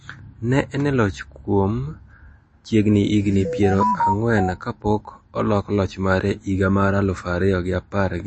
Ne en e loch kuom chiegni higni piero ang'wen kapok olok loch mare higa mar aluf ariyo gi apar